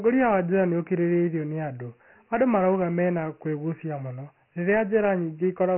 wa njera nĩ ũkiriirwo nĩ andũ. Andũ marauga mena kwĩgucia mũno. Rĩria njera nyingĩ ikoragwo